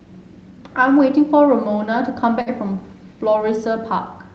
I'm waiting for Ramona to come back from Florissa Park